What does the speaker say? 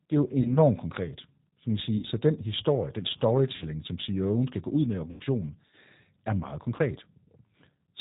Det er jo enormt konkret. Som jeg siger. Så den historie, den storytelling, som CEO'en skal gå ud med i organisationen, er meget konkret.